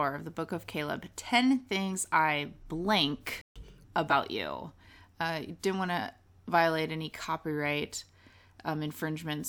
of the Book of Caleb 10 Things I Blank About You. Uh, didn't want to violate any copyright um, infringements